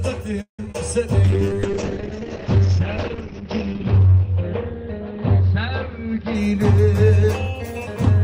özledim seni Sevgilim, sevgilim